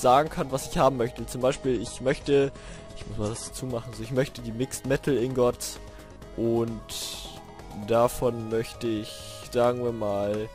sagen kann, was ich haben möchte. Zum Beispiel, ich möchte, ich muss mal das zumachen, so ich möchte die Mixed Metal Ingots und davon möchte ich, sagen wir mal,